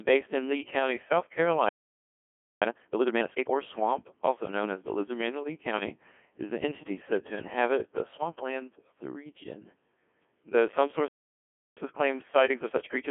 based in Lee County, South Carolina, the Lizard Man Scape Ore Swamp, also known as the Lizard Man of Lee County, is the entity said to inhabit the swamplands of the region. Though some sources claim sightings of such creatures